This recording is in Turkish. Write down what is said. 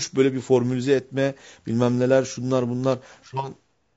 böyle bir formülize etme bilmem neler şunlar bunlar. Şu an